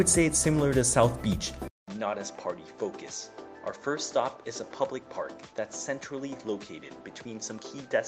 would say it's similar to South Beach, but not as party focus. Our first stop is a public park that's centrally located between some key destinations